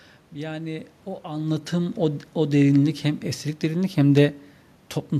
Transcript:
yani o anlatım, o, o derinlik hem estetik derinlik hem de toplumsal